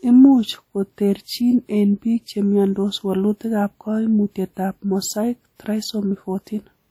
Imuch koterchin en biik chemiondos wolutikab koimutietab mosaic trisomy 14.